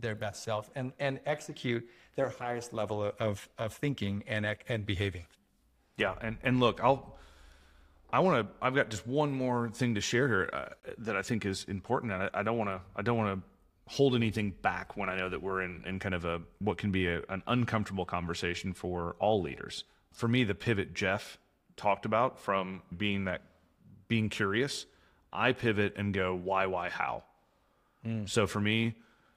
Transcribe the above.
their best self and and execute their highest level of of thinking and and behaving. Yeah, and and look, I'll I want to I've got just one more thing to share here uh, that I think is important. I, I don't want to I don't want to hold anything back when I know that we're in in kind of a what can be a, an uncomfortable conversation for all leaders. For me, the pivot Jeff talked about from being that being curious, I pivot and go why why how. Mm. So for me,